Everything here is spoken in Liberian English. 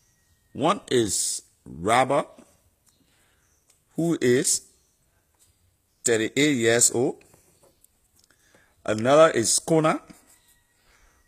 one is robert who is thirly eight years old another is konah